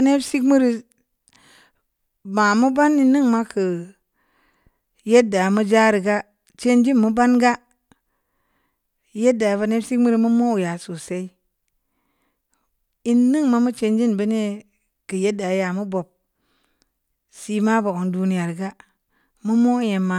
veneb sik mure, ma mu ban in ningn keu yedda mu za’ reu ga, chanjin mu ban ga, yedda veneb sik mure mu mo’u yaa sosai, in ming ma mu chanjin beaneu keu yedda yaa mu bob si mabu zang duniya reu ga, mu mo’ nyamma,